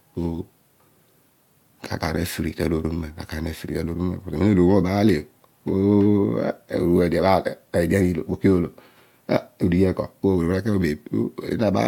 po kaar kaar na free taloor onuma but ibha ologhi obaal no po. adio abaal edian iilo okpoki oolo pologhi onuma na ke mo beebh so nabaal